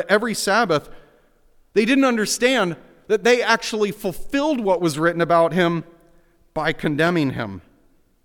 every Sabbath, they didn't understand that they actually fulfilled what was written about him by condemning him.